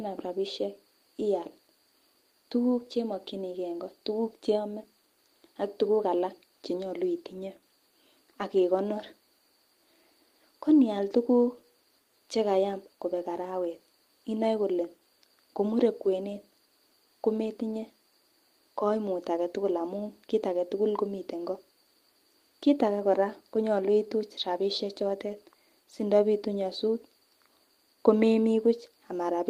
kenam rabishek ial tukuk chemokinigee en kot tukuk cheome ak tukuk alak chenyolu itinyee ak ikonor ko nial tukuk che kayam kobek arawet inoe kole komure kwenet kometinyee koimut agetukul amun kit3 agetukul komiten koo. Kit age koraa konyolu ituch rabishek chotet sindopitu nyosut komemii buch ama